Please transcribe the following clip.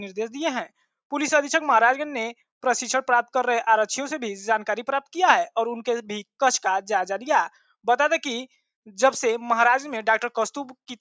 निर्देश दिए हैं पुलिस अधीक्षक महाराजगंज ने प्रशिक्षण प्राप्त कर रहे आरक्षियों से भी जानकारी प्राप्त किया है और उनके भी कक्ष का जायजा लिया बता दें कि जब से महाराज में डॉक्टर कस्तूब की